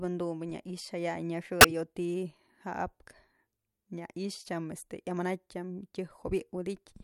dun nya i'ixë jaya'a nyaxëy o ti'i ja'abkë nya i'ixë tyam este yamanatyë tyam tyëjk jyubyë wëdytyë